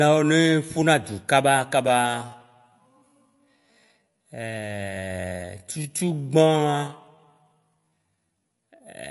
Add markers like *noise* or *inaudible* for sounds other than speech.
Elawo ne ƒuna dzu kaba kaba, *hesitation* tutugbã, *hesitation*